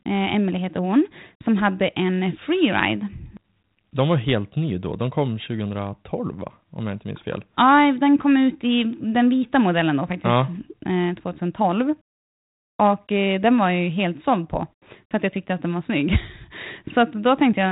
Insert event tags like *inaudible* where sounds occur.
eh, Emelie heter hon, som hade en freeride. De var helt ny då, de kom 2012 va? Om jag inte minns fel. Ja, den kom ut i den vita modellen då faktiskt, ja. eh, 2012. Och eh, den var jag ju helt såld på, för att jag tyckte att den var snygg. *laughs* så att då tänkte jag,